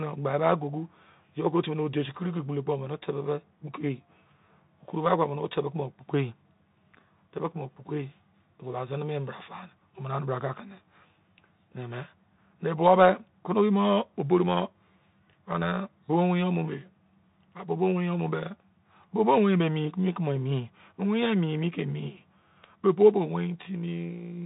do agugu iye timi ne u desi kiri ke koro kpo mene te be kpekẹ koroai kpo omene mi te be kpo kpe, te be kpe ba sine mien ma bra fa omene ane bra ka ke ne mien ne me bo me kono wei mo obri mo ane bowo o win a mume a bowo bo owni a mu me bowo owin bowo bo owin emi emi ke emi bo bowo bo owin